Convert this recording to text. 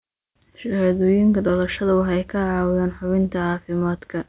Shahaadooyinka dhalashada waxay kaa caawinayaan hubinta caafimaadka.